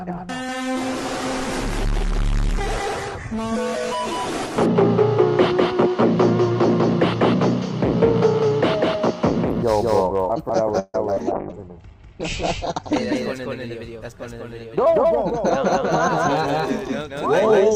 In my mouth. Yo, bro. I forgot we were live streaming. hey, that's going in the video. That's going in the video. No, bro. No, no, no that's going in the video. No, too Whoa, it's